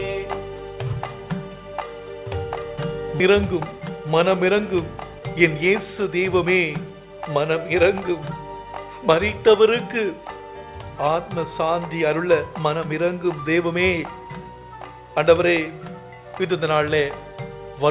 மனமிறங்கும் மனமிறங்கும் என் இயேசு தெய்வமே மனம் இறங்கும் மறித்தவருக்கு ஆத்ம சாந்தி அருள மனம் இறங்கும் தெய்வமே அண்டவரே இந்த நாள்ல